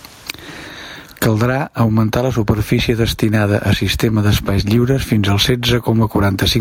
Caldrà augmentar la superfície destinada a sistema d'espais lliures fins al setze coma quaranta-cinc